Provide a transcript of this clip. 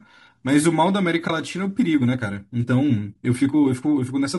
mas o mal da América Latina é o perigo, né, cara? Então, eu fico, eu fico, eu fico nessa